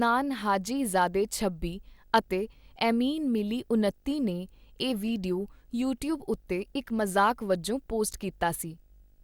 Adnan Hajizade ਛੱਬੀ ਅਤੇ Emin Mili ਉਨੱਤੀ ,ਨੇ ਇਹ ਵੀਡੀਓ ਯੂਟਿਊਬ ਉੱਤੇ ਇੱਕ ਮਜ਼ਾਕ ਵਜੋਂ ਪੋਸਟ ਕੀਤਾ ਸੀ।